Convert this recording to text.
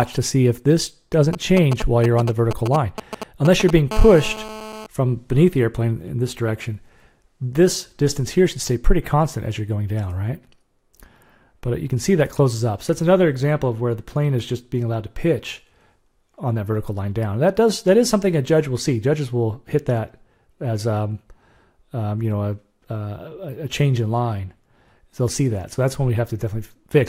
to see if this doesn't change while you're on the vertical line. Unless you're being pushed from beneath the airplane in this direction, this distance here should stay pretty constant as you're going down, right? But you can see that closes up. So that's another example of where the plane is just being allowed to pitch on that vertical line down. That does that is something a judge will see. Judges will hit that as um, um, you know a uh, a change in line, they'll see that. So that's one we have to definitely fix.